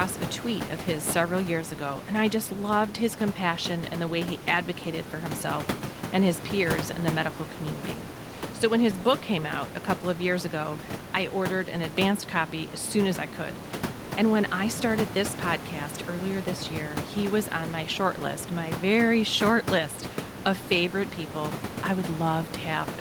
a tweet of his several years ago, and I just loved his compassion and the way he advocated for himself and his peers in the medical community. So when his book came out a couple of years ago, I ordered an advanced copy as soon as I could. And when I started this podcast earlier this year, he was on my short list, my very short list of favorite people I would love to have a